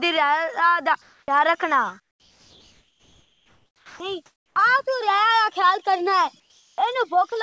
ਰਿਆਇਆ ਦਾ क्या रखना नहीं आ तू रहया दा ख्याल करना है इन्हें भूख